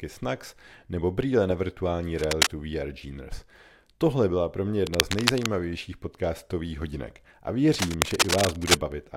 Snacks nebo brýle na virtuální realitu VR Geners. Tohle byla pro mě jedna z nejzajímavějších podcastových hodinek a věřím, že i vás bude bavit a